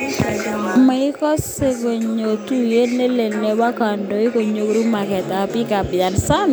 Maikose kogeny tuiyet nelel nebo kandoik konyoru maget ab biik ab Tanzania?